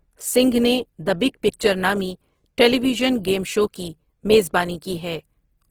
سنگھ نے the big picture نامی television game show کی میزبانی کی ہے